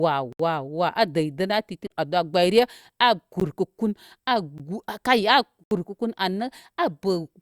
wa wa wa a a dəl dən a ti tin aduwa gbəyre. A kurkə kun a gu kay a kurkə kun annə a bə